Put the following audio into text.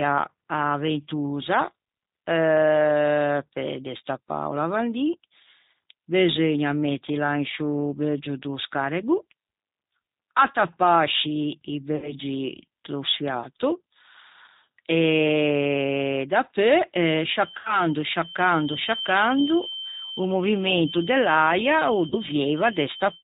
a ventosa pe destappâ o lavandin beseugna mettila in sciô beuggio do scarrego, attappâ ascì i beuggi do sfiato e dapeu sciaccando, sciaccando, sciaccando, o movimento de l'äia o dovieiva